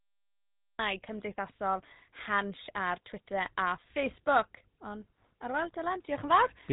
gwefannau, gwefannau cymdeithasol Hansh ar Twitter a Facebook. Ond Arwel, Dylan, diolch yn fawr.